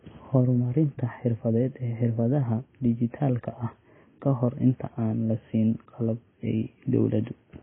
horumarinta xirfadeed ee xirfadaha dhijitaalka ah ka hor inta aan la siin qalab ay dawladdu.